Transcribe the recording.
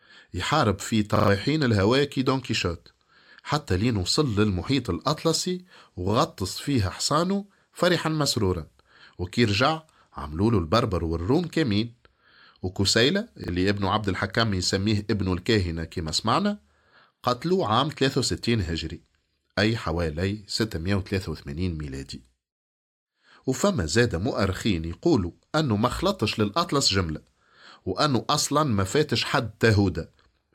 يحارب في طواحين الهواكي كي دون كيشوت حتى لين وصل للمحيط الأطلسي وغطس فيها حصانه فرحا مسرورا وكي رجع عملوله البربر والروم كامين وكسيلة اللي ابن عبد الحكام يسميه ابن الكاهنة كما سمعنا قتلوا عام 63 هجري أي حوالي 683 ميلادي وفما زاد مؤرخين يقولوا أنه ما خلطش للأطلس جملة وأنه أصلا ما فاتش حد تهودة